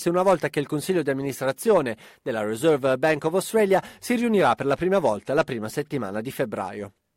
una volta che il consiglio di amministrazione della Reserve Bank of Australia si riunirà per la prima volta la prima settimana di febbraio.